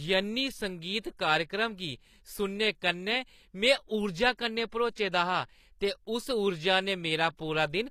यन्नी संगीत कार्यक्रम गी सुनने कन्नै में ऊर्जा कन्नै भरोचे दा हा ते उस ऊर्जा ने मेरा पूरा दिन